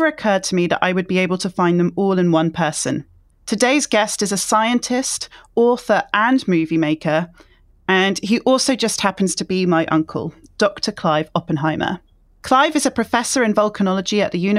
occurred to me that I would be able to find them all in one person. Today's guest is a scientist, author, and movie maker, and he also just happens to be my uncle, Dr. Clive Oppenheimer. Clive is a professor in volcanology at the